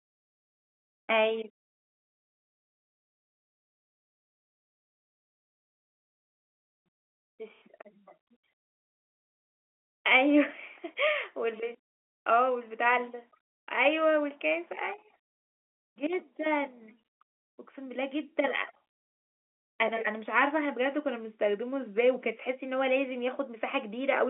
ايوه بس ايوه والب... اه والبتاع ال- ايوه والكاس ايوه جدا اقسم بالله جدا انا انا مش عارفه احنا بجد كنا بنستخدمه ازاي وكانت تحسي ان هو لازم ياخد مساحه كبيره قوي